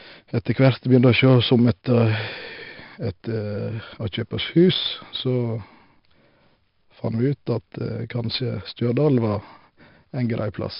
etter hvert begynte å sjå oss om etter etter å kjøpe oss hus, så fant vi ut at kanskje Stjørdal var en grei plass